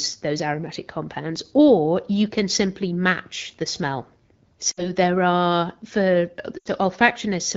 those aromatic compounds, or you can simply match the smell. So there are for so olfactionists